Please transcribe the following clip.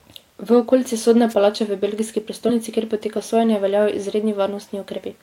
V okolici sodne palače v belgijski prestolnici, kjer poteka sojenje, veljajo izredni varnostni ukrepi.